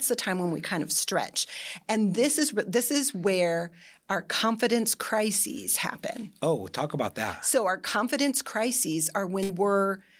the time when we kind of stretch. And this is this is where our confidence crises happen. Oh, talk about that. So, our confidence crises are when we're